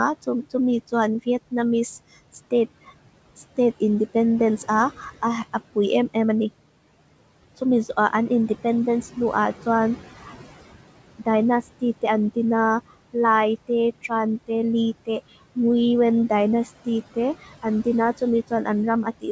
a, tumiso an Vietnamese state independence a apui em em ani. Tumiso a an independence lu a tuan dynasty te antina, lai te, tran te, li te, mui ven dynasty te antina, tumiso an an ram ati